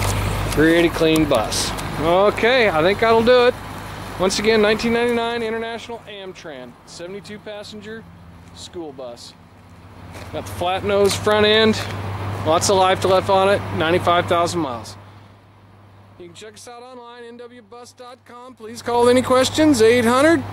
Pretty clean bus. Okay, I think that'll do it. Once again, 1999 International Amtran, 72 passenger school bus. Got the flat nose front end, lots of life left on it, 95,000 miles. You can check us out online, nwbus.com. Please call any questions, 800